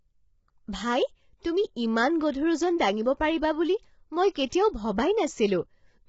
ভাই! তুমি ইমান গধুৰ ওজন দাঙিব পাৰিবা বুলি মই কেতিয়াও ভবাই নাছিলো,